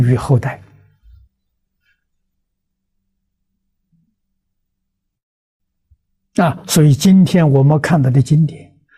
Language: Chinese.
于后代。啊，所以今天我们看到的经典，